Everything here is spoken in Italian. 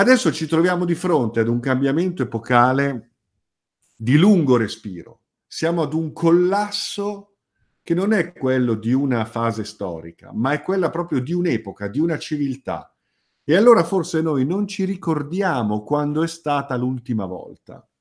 Adesso ci troviamo di fronte ad un cambiamento epocale di lungo respiro. Siamo ad un collasso che non è quello di una fase storica, ma è quella proprio di un'epoca, di una civiltà. E allora forse noi non ci ricordiamo quando è stata l'ultima volta.